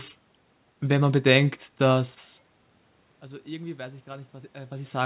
wenn man bedenkt, dass also irgendwie weiß ich gar nicht, was, äh, was ich sagen